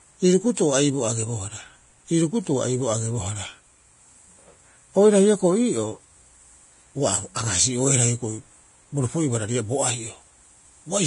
Ii rukutuo a iiboo agebohara, ii rukutuo a iiboo agebohara. Oira hioko'i ii'oo ua agaasi'oehara hioko'i boropoi'oo barariabaa, bo ai'o, bo ai'o